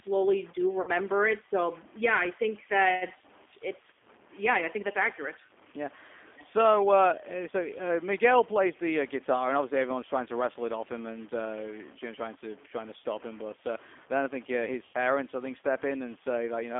slowly do remember it. So yeah, I think that it's yeah, I think that's accurate. Yeah. So, uh, eh, so uh, Miguel plays the uh, guitar, and obviously everyone's trying to wrestle it off him, and uh, trying to trying to stop him. But uh, then I think uh, his parents, I think, step in and say that you know,